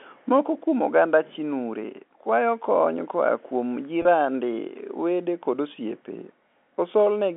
Moko kuom oganda chinure kwayo kony koaa kuom jirande ,wede kod osiepe osolnegi